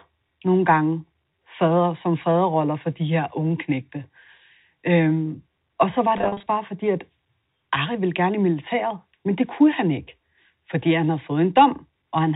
nogle gange fader, som faderroller for de her unge knægte. Øhm, og så var det også bare fordi, at Ari ville gerne i militæret, men det kunne han ikke, fordi han havde fået en dom, og han